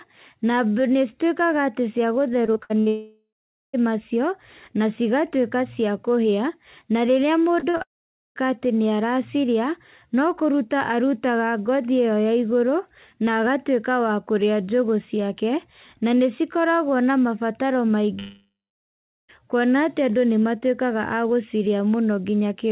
na nĩcituĩkaga atĩ ciagũtherũkanĩria macio, nacigatuĩka cia kũhĩa, na rĩrĩa mũndũ atĩ nĩaracirĩa, no kũruta arutaga ngoyi ĩyo ya ĩgũrũ, na agatuĩka wa kũrĩa njũgũ ciake, na nĩcikoragwo na mabataro maingĩ kuona atĩ andũ nĩmatuĩkaga a gũcirĩa mũno nginya